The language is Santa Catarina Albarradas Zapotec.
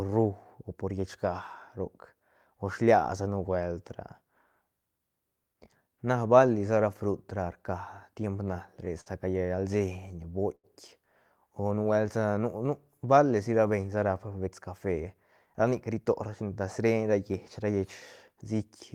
rru o por llechga roc o shiliasa nubuelt ra na bali sa ra frut ra rca tiemp nal re saca llallalseiñ boitk o nubuel sa nu- nu bali si ra beñ rap bets cafe ra nic ri torashine ta sreng ra lleich ra lleich siït siït